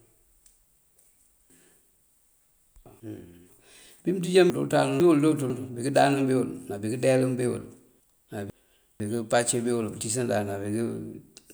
bikëënyinj biwul, bí këëndáanáa biwël, bí këëndeelin biwël, bikëëmpac biwël, këëntísandáan